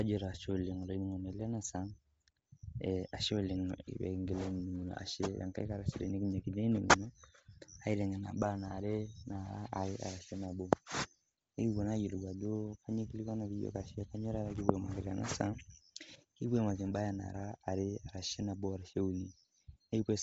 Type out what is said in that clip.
Kajo taa ashe olaininingoni lai lenasaa, eh ashe oleng pee kingila ainininguno ashe enkae kata sidai nikinyakita ainininguno, aitengena imbaa naara are ashu, nabo ,nikipwo,,naa ayiolou ajo kainyioo ikilikuanaki iyiok ashu, kainyioo taata kipwo aimaki tena saa kipwo aimaki imbaa naara are, ashu, nabo ashu uni. Nikipwo